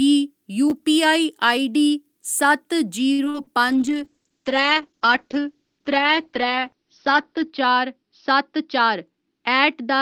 गी UPI ID सत्त zero पंज त्रै अठ्ठ त्रै त्रै सत्त चार सत्त चार ऐट द